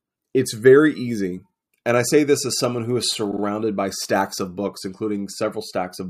It's very easy. And I say this as someone who is surrounded by stacks of books, including several stacks of